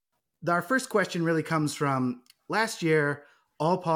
Our first question really comes from last year, all